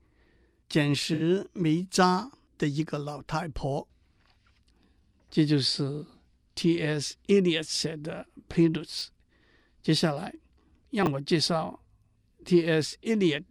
捡拾煤渣的一个老太婆。这就是 T.S. Eliot 写的《Prelude》。接下来，让我介绍 T.S. Eliot